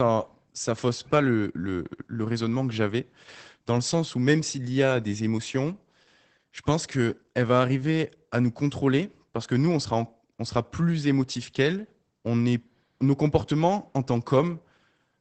ça, ça fausse pas le, raisonnement que j'avais, dans le sens où même s'il y a des émotions, je pense qu'elle va arriver à nous contrôler, parce que nous, on sera, on sera plus émotif qu'elle, on est, nos comportements en tant qu'hommes